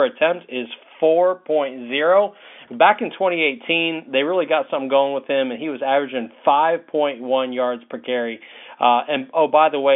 attempt is 4.0. Back in 2018, they really got something going with him, and he was averaging 5.1 yards per carry. Uh, and oh, by the way,